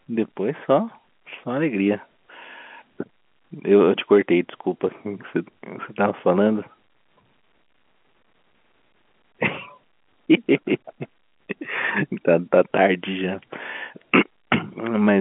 Depois só, só alegria. Eu, eu te cortei, desculpa. O que você, o que você tava falando? Tá, tá tarde já. Mas